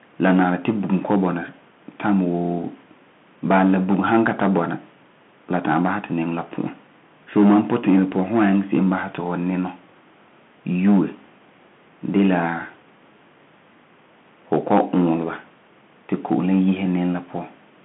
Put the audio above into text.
mi tara ti time woo buŋa bɔna. Bala la, ma puti’irɛ puan kɔ'ɔm dɛna la fu basɛ ti wunteeŋa basɛ ti a kue, bala la wan